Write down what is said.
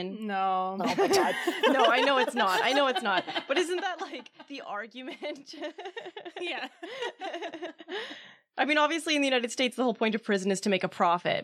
No. Oh my god. no, I know it's not. I know it's not. But isn't that like the argument? yeah. I mean, obviously, in the United States, the whole point of prison is to make a profit,